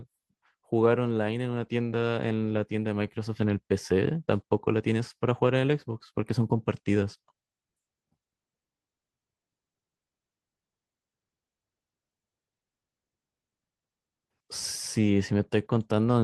jugar online en una tienda, en la tienda de Microsoft en el PC, tampoco la tienes para jugar en el Xbox, porque son compartidas. sí si me estáis contando